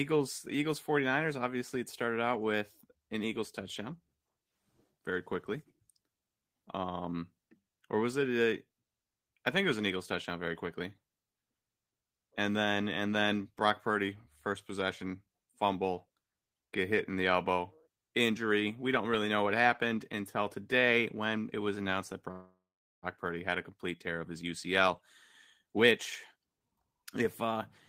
Eagles, the Eagles 49ers, obviously it started out with an Eagles touchdown very quickly. Um or was it a I think it was an Eagles touchdown very quickly and then and then Brock Purdy first possession fumble, get hit in the elbow, injury. We don't really know what happened until today when it was announced that Brock Purdy had a complete tear of his UCL, which if uh